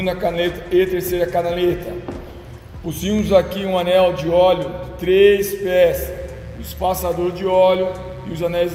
canaleta e a terceira canaleta. Possuímos aqui um anel de óleo de três peças, o espaçador de óleo e os anéis